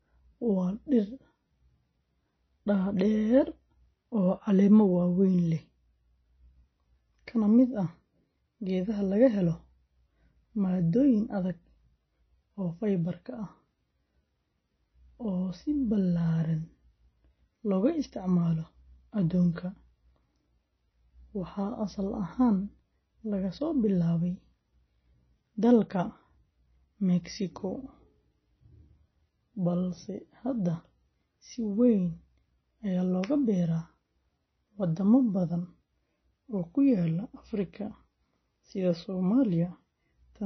waa dhir dhaadheer oo caleemo waaweyn leh, kana mid ah geedaha laga helo maaddooyin adag oo fibar ah oo si ballaaran looga isticmaalo adduunka, waxaa asal ahaan laga soo bilaabay dalka Mexico, balse hadda si weyn ayaa looga beeraa wadamo badan oo ku yaalla Afrika, sida Soomaaliya,